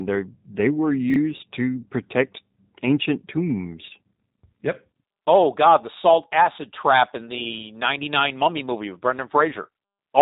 they they were used to protect ancient tombs. Yep. Oh God, the salt acid trap in the '99 Mummy movie with Brendan Fraser.